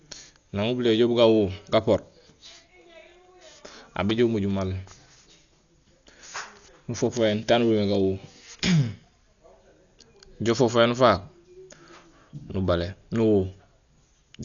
naŋ ubilé éjoow bu gawu gapoor, aw béjoow umojuul maal nufofohéén taan uñúmé gawu. Ufofohéén ufaak nubalé, nuwu,